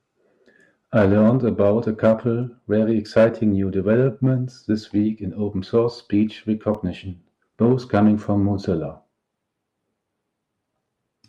I learned about a couple very exciting new developments this week in open source speech recognition, both coming from Mozilla.